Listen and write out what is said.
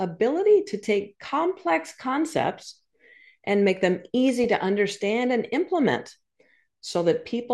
ability to take complex concepts and make them easy to understand and implement so that people